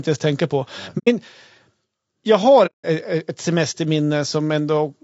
inte ens tänka på. Men jag har ett, ett semesterminne som ändå